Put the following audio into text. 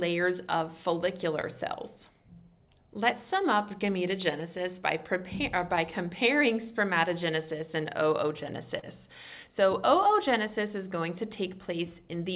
layers of follicular cells. Let's sum up gametogenesis by, prepare, by comparing spermatogenesis and oogenesis. So oogenesis is going to take place in